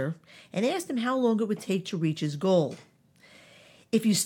and asked him how long it would take to reach his goal. If you